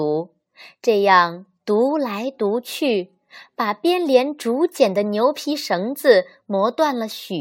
读，这样读来读去，把编连竹简的牛皮绳子磨断了许